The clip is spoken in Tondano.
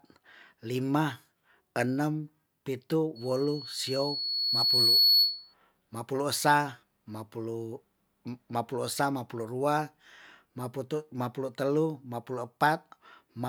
lima, enam, pitu, wolu, siou, mapulu. Mapulu sa, mapulu sa, mapulu rua, mapulu telu, mapulu epat,